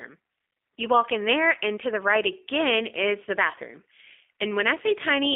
You walk in there and to the right again is the bathroom. And when I say tiny,